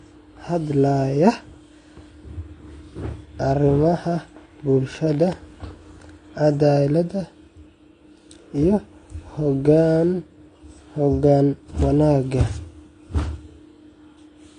hadlaya arrimaha bulshada, cadaaladda, iyo hoggaan wanaagga.